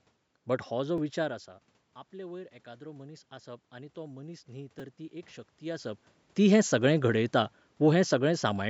but हो जो विचार आसा, आपले वयर एकाद्रो मनीस आसप आनी तो मनीस न्ही तर ती एक शक्ती आसप, ती हें सगळें घडयता वो हें सगळें सांबाळटा